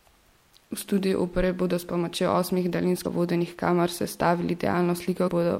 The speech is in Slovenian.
V studiu opere bodo s pomočjo osmih daljinsko vodenih kamer sestavili idealno sliko, bodo